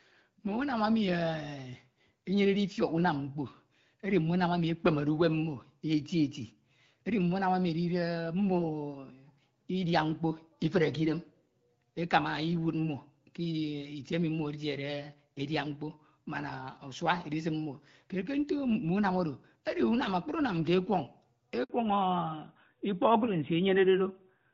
. mme unam enyenede ifiọk unam mkpo edi mme unam enu ekpamede uwem mmo eti ẹti, edi mme unam edide mmo etiede edia mkpo man asua idisim mno kied ke etu mme unam oro edi akpri unam oro edi akpri unam nte ekuọn, ekuọn ikpọk okro nsie enyenede do,